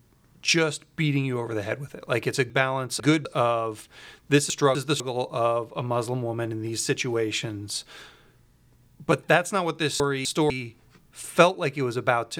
just beating you over the head with it. Like it's a good balance of this is the struggle of a Muslim woman in these situations. But that's not what this story felt like it was about to